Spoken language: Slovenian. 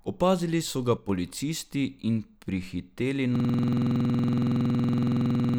Opazili so ga policisti in prihiteli